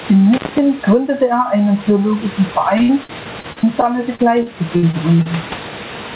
In München gründete er einen theologischen Verein und sammelte Gleichgesinnte um sich.